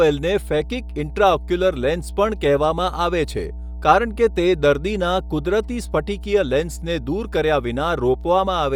આઈઓએલને phakic intraocular lens પણ કહેવામાં આવે છે, કારણ કે તે દર્દીના કુદરતી સ્ફટિકીય લેન્સને દૂર કર્યા વિના રોપવામાં આવે